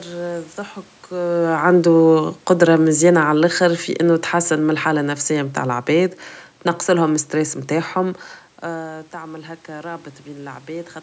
الضحك عندو قدرة مزيانة علخر في انو تحسن ملحالة النفسية متاع العباد تنقصلهم الستراس متاعهم تعمل هكا رابط بين العباد خاطر